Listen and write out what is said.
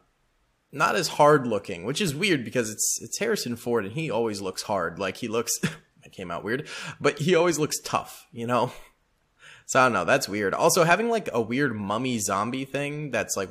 not as hard looking, which is weird because it's it's Harrison Ford and he always looks hard. Like he looks it came out weird, but he always looks tough, you know? So I don't know, that's weird. Also having like a weird mummy zombie thing that's like